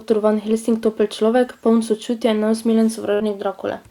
doktor Van Helsing topel človek, poln sočutja, in neusmiljen sovražnik Drakule.